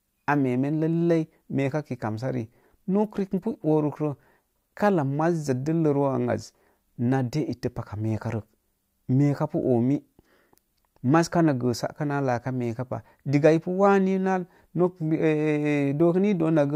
a meemen lailai, me̱e̱ka ki kansa rii. Nok riik upu oorukro, kalla mazza dello roon aza, na deidə paka meeka rek, meeka pu oomi maz kana gə saka naa laa ka mee ka pa. Digga ipu wanni naa nok ni ee doonak gə,